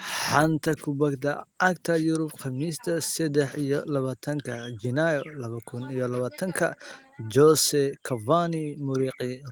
Xanta Kubadda Cagta Yurub Khamiista sedex iyo labatanka janaayo laba kun iyo labatanka: Jose, Cavani, Muriqi,